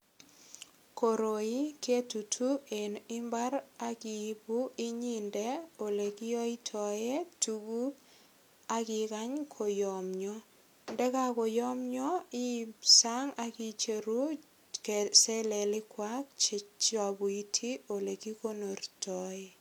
Koroi ketutu eng imbar ak iibu inyende olekiyoitoe tuguk ak ikany koyomyo. Ndakakoyomyo iip sang ak icheru selelikkwai koityi olekikonortoe.